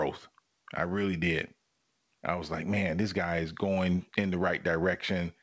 growth. I really did. I was like, man, this guy is going in the right direction.